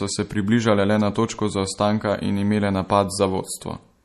so se približale le na točko zaostanka in imele napad za vodstvo.